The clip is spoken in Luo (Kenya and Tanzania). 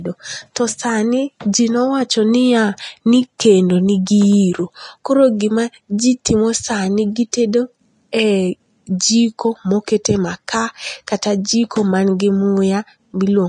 to sani ji nowacho niya ni kendo nigi hiro koro gima ji timo sani gitedo e jiko mokete makaa kata jiko mangi muya miluongo